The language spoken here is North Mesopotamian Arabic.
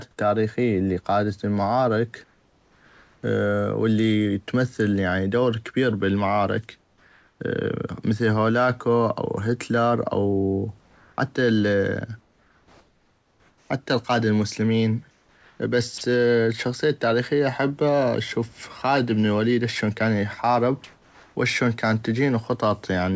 التاريخي الي قادت المعارك والي تمثل يعني دور كبير بل المعارك مثل هولاكو وهتلر حتى القادة المسلمين بس الشخصية التاريخي الي احبا اشوف خالد ابن الوليد اشون كان احارب واشون كانت تجينو خطط يعني